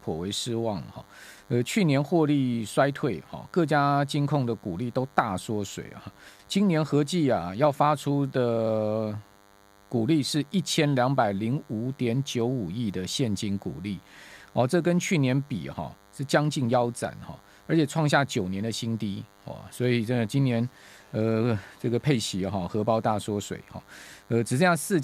颇为失望哈。呃，去年获利衰退哈，各家金控的鼓励都大缩水啊。今年合计啊，要发出的鼓励是一千两百零五点九五亿的现金鼓励。哦，这跟去年比哈。是将近腰斩哈，而且创下九年的新低哇！所以真的，今年呃，这个配息哈，荷包大缩水哈，呃，只剩下四